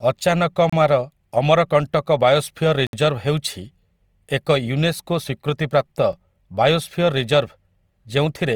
Achanakmar Amarkantak biosphere reserve ହେଉଛି ଏକ UNESCO ସ୍ୱୀକୃତିପ୍ରାପ୍ତ ବାୟୋସ୍ଫିୟର ରିଜର୍ଭ ଯେଉଁଥିରେ